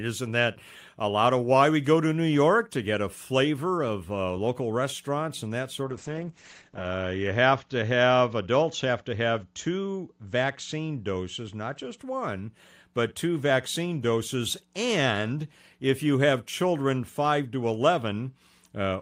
isn't that a lot of why we go to New York to get a flavor of uh, local restaurants and that sort of thing. Uh, you have to have, adults have to have two vaccine doses, not just one, but two vaccine doses. And if you have children 5 to 11 uh,